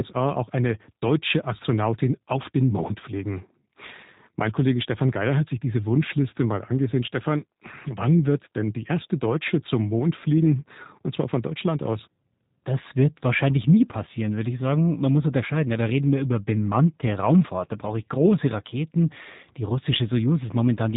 USA auch eine deutsche Astronautin auf den Mond fliegen. Mein Kollege Stefan Geier hat sich diese Wunschliste mal angesehen. Stefan, wann wird denn die erste Deutsche zum Mond fliegen? Und zwar von Deutschland aus. Das wird wahrscheinlich nie passieren, würde ich sagen. Man muss unterscheiden. Ja, da reden wir über bemannte Raumfahrt. Da brauche ich große Raketen. Die russische Soyuz ist momentan die